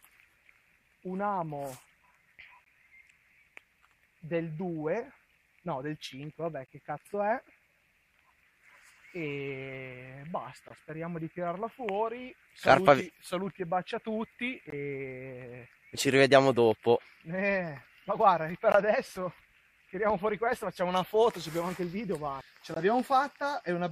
Un amo del 2, no del 5, vabbè che cazzo è, e basta, speriamo di tirarla fuori, Carpa... saluti, saluti e baci a tutti e... Ci rivediamo dopo. Eh, ma guarda, per adesso tiriamo fuori questo, facciamo una foto, abbiamo anche il video, va. Ce l'abbiamo fatta, è una